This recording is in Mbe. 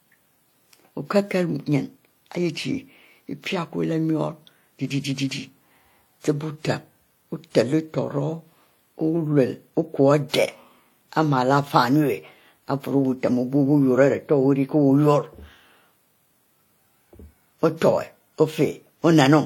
okilel kiele nyin ihey chie ipie kure leh muro-zeri-zeri, chie buten ori tehlo toro luel okuie ari ade ari miele ifienu ari biurro buten obie turro wu rue ari kie wurro, otor ofie oneno